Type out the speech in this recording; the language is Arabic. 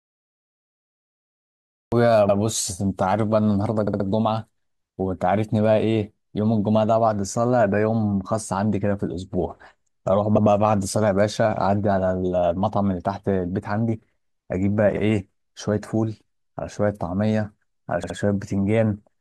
اخويا بص انت عارف بقى ان النهارده الجمعه وانت عارفني بقى ايه يوم الجمعه ده بعد الصلاه ده يوم خاص عندي كده في الاسبوع اروح بقى بعد الصلاه يا باشا اعدي على المطعم اللي تحت البيت عندي اجيب بقى ايه شويه فول على شويه طعميه على شويه بتنجان